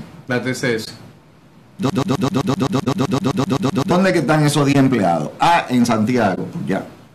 La TCS. ¿Dónde que, están esos 10 empleados? Ah, en Santiago. Pues ya.